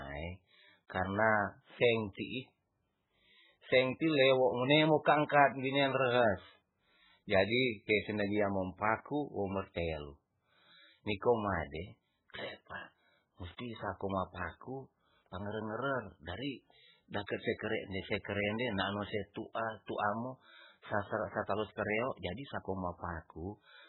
nyaai karna seng ti'i seng ti lewo nemo ne ka angkat minen reres jadi ke se na dia mom paku wo martelu niko made ke lel pa musti sako ma paku pa ngerer ngerer dari daket sekere kerende na no se tu'a tu'a mo sa sere sata los ka reo jadi sako ma paku